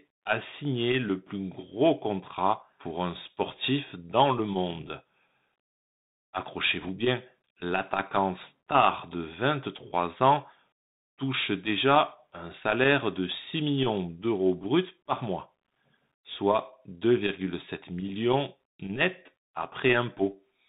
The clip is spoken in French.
a signé le plus gros contrat pour un sportif dans le monde. Accrochez-vous bien, l'attaquant star de 23 ans touche déjà un salaire de 6 millions d'euros bruts par mois, soit 2,7 millions net après impôt,